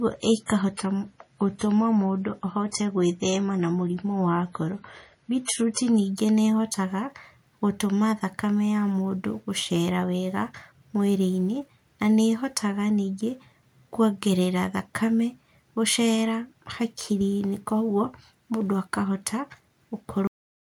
ĩkahota gũtũma mũndũ ahote gwĩthema na mũrimũ wa ngoro, mbitiruti nĩngĩ nĩĩhotaga, gũtũma thakame ya mũndũ gũceera wega mwĩrĩ-inĩ, na nĩĩhotaga niingĩ kwongerera thakame gũceera hakiri-inĩ koguo mũndũ akahota gũkorwo